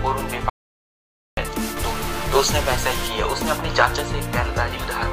और उन व्यापारी में तो उसने वैसा ही किया उसने अपने चाचा से एक बैलगाड़ी उधार